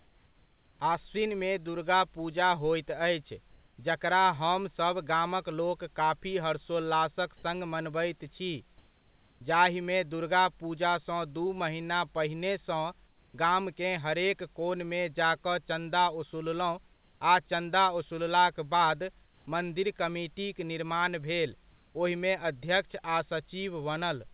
आश्विनमे दुर्गा पुजा होइत अछि जकरा हमर सब गमकलोक काफी हर्षोल्लासक सङ्ग मनबैत छी, जाहिमे दुर्गा पूजासँ दू महीना पहिनेसँ गामकेँ हरेक कोनमे जा कऽ चन्दा ओसूललहुँ आ चन्दा वसूललाक बाद मन्दिर कमिटीक निर्माण भेल ओहिमे अध्यक्ष आ सचिव बनल।